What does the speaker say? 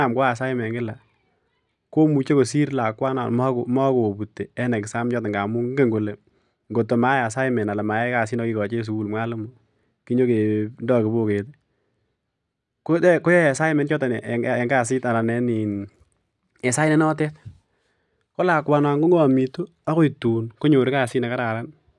koyai assignments kila komuche kosir lakwanoton ako mokobuti en exam ichoton amun inge kole ngot komayai assignments alan mayai kasit nekokikoi en sukul mwalimu konyokindo ii , koyoe assignments ichoton en sait nenotet ko lakwanon kongomitu akoi tun konyor kasit nekararan